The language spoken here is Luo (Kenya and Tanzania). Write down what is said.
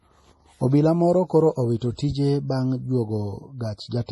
Obila moro koro owito tije bang` juogo gach